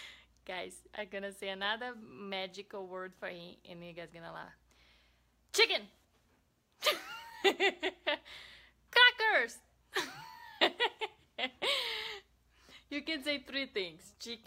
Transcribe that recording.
guys i'm gonna say another magical word for him and you guys gonna laugh chicken crackers you can say three things chicken